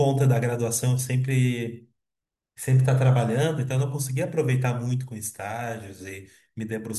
conta da graduação, eu sempre sempre tá trabalhando, então eu não consegui aproveitar muito com estágios e me debruçar